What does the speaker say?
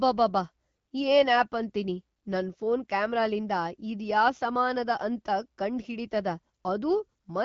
ಅಬಾಬಾಬಾ, ಏನ್‌ ಆಪ್‌ ಅಂತೀನಿ ನನ್‌ ಫೋನ್‌ ಕ್ಯಾಮರಾಲಿಂದ ಇದ್‌ ಯಾ ಸಾಮಾನದ ಅಂತ ಕಂಡ್‌ ಹಿಡೀತದ ಅದೂ